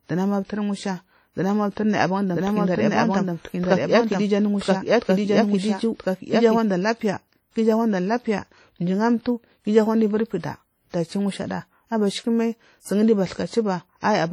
dunama apturi ngusha taga ku naya akidu iju anu ngusha ku iju ara lapiya ku iju ananda lapiya mjeyi nga amtu ku iju anada iviri poda dachi ngusha du abashiki mai suyi giyu bathka duba ban